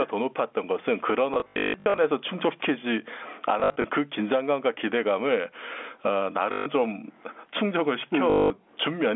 네. 더 높았던 것은 그런 어떤 1편에서 충족시키지 않았던 그 긴장감과 기대감을 어, 나름 좀 충족을 시켜 준 음. 면이